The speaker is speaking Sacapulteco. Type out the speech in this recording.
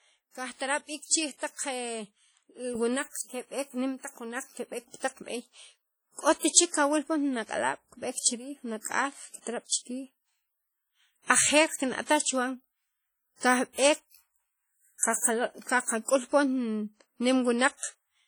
kajtarab' b'iik chi riij taq wunaq keb'eek nemm taq wunaq keb'eek pi taq b'eey k'ot chek kawil poon jun ak'aalaab' kib'eek chi riij jun ak'aal kitarab' chiriij, ajeer kina' taj chuwan kajb'eek qaqa qak'ul poon jun nem wunaq